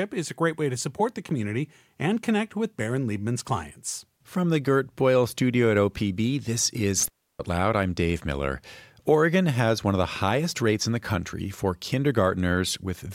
is a great way to support the community and connect with Barran Liebman's clients. From the Gert Boyle studio at OPB, this is Out Loud. I'm Dave Miller. Oregon has one of the highest rates in the country for kindergarteners with